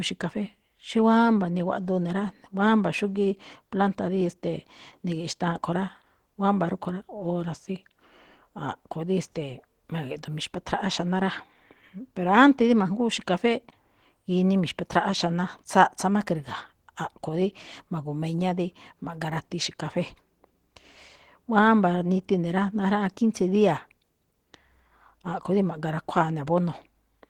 xe̱kafé. Xí wámba̱ niwaꞌdu ne̱ rá, wámba̱ xúgíí planta dí, e̱ste̱e̱, ni̱gi̱xtaa kho̱ rá, wámba̱ rúꞌkho̱ rá, óra sí a̱ꞌkho̱ dí, e̱ste̱e̱, ma̱gi̱ꞌdu̱u̱n mi̱xpátráꞌáá xaná rá. Pero ante rí ma̱jngúun xe̱kafé rá, ginii mi̱xpatráꞌáá xaná, tsaꞌtsa má kri̱ga̱, a̱ꞌkho̱ dí ma̱gu̱ma iñá dí ma̱ꞌgarati xe̱kafé. Wámba̱ niti ne̱ rá, najráꞌáan 15 día a̱ꞌkhue̱ rí ma̱ꞌgarakhuáa ne̱ abono.